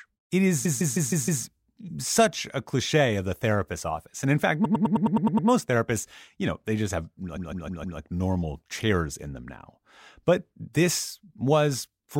It is such a cliche of the therapist's office. And in fact, most therapists, you know, they just have like normal chairs in them now. But this was